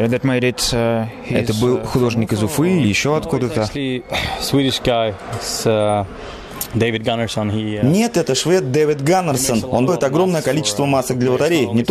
был uh, художник из Уфы или еще откуда-то? Uh, uh, Нет, это швед Дэвид Ганнерсон. Он делает огромное количество масок для вратарей, не